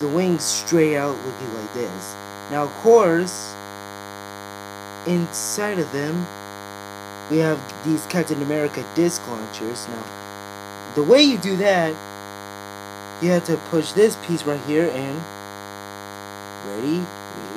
the wings stray out looking like this. Now, of course, inside of them, we have these Captain America disc launchers. Now, the way you do that, you have to push this piece right here and ready,